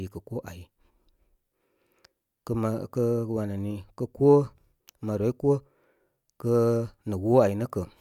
lìì kə kooáy. Kə́ mən, kə’ wan ani koo, maroroī koo, kə’ nə̀ wo’ a’y nə’ kə̍,